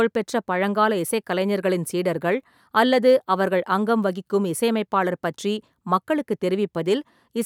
புகழ்பெற்ற பழங்கால இசைக்கலைஞர்களின் சீடர்கள் அல்லது அவர்கள் அங்கம் வகிக்கும் இசையமைப்பாளர் பற்றி மக்களுக்கு தெரிவிப்பதில்